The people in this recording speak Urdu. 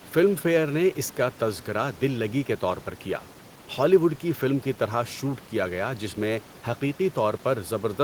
فلم فیئر نے اس کا تذکرہ دل لگی کے طور پر کیا، ہالی ووڈ کی فلم کی طرح شوٹ کیا گیا جس میں حقیقی طور پر زبردست